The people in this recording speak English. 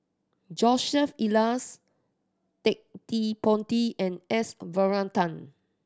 Joseph Elias Ted De Ponti and S Varathan